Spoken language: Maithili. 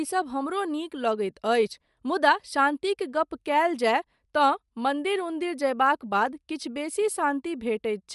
ईसब हमरो नीक लगैत अछि मुदा शान्तिक गप कयल जाय तँमन्दिर उन्दिर जयबाक बाद किछु बेसी शान्ति भेटैत